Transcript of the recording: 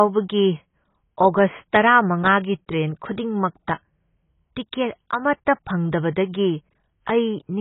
ꯐꯥꯎꯕꯒꯤ ꯑꯣꯒꯁꯠ ꯇꯔꯥꯃꯉꯥꯒꯤ ꯇ꯭ꯔꯦꯟ ꯈꯨꯗꯤꯡꯃꯛꯇ ꯇꯤꯀꯦꯠ ꯑꯃꯇ ꯐꯪꯗꯕꯗꯒꯤ ꯑꯩ